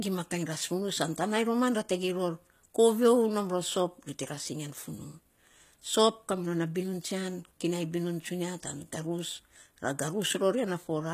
gima kainy ras funuu san tan nainy roman ra tagei ror kooviu nom ror sop ri te ras iny yan funuu, sop kaminon na binun tsian kinai binun tsunia tan garus, ra garus ror ya na fo